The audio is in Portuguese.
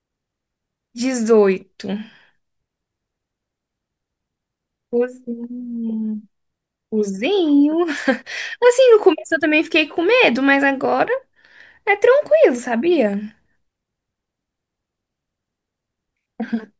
18. Cozinho. Cozinho. Assim, no começo eu também fiquei com medo, mas agora é tranquilo, sabia?